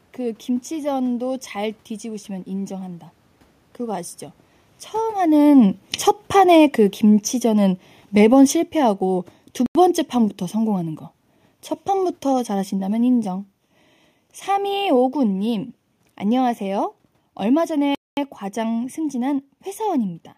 그 김치전도 잘 뒤집으시면 인정한다. 그거 아시죠? 처음 하는 첫 판에 그 김치전은 매번 실패하고 두 번째 판부터 성공하는 거. 첫 판부터 잘하신다면 인정. 3259님, 안녕하세요. 얼마 전에 과장 승진한 회사원입니다.